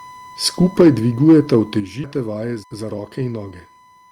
Skupaj dvigujeta uteži izvajata vaje za roke in noge.